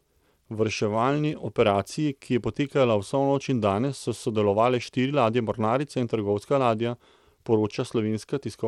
V reševalni operaciji, ki je potekala vso noč in danes, so sodelovale štiri ladje mornarice in trgovska ladja, poroča Slovenska tiskovna